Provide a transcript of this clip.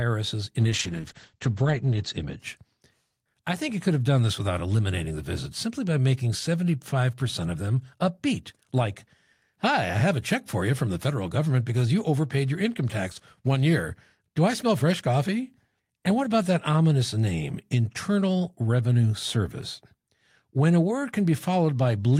IRS's initiative to brighten its image. I think it could have done this without eliminating the visits, simply by making 75% of them upbeat, like, Hi, I have a check for you from the federal government because you overpaid your income tax one year. Do I smell fresh coffee? And what about that ominous name, Internal Revenue Service? When a word can be followed by